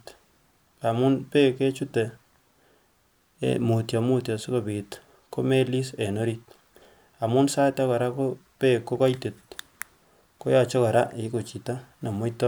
amun beek kechute mutyo mutyo asikopit komelis en orit amun sai agee koraa beek ko koitit koyoche koraa iguu chito ne muitoo